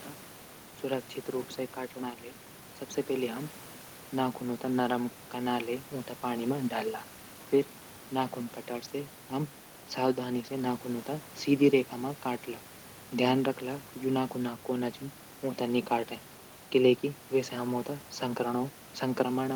तै सुरक्षित रूप से कटणा ले सबसे पैली हम नाखूनो तै नरम कनाले ऊंथै पाणि मा डंला। फिर नाखून कटर से सावधानी से नाखूनों तै सीधी रेखा मा काटला। ध्यान रखला जू नाखूनो कोना छिन ऊंथै नी काटली। किले की वेसे संक्रमण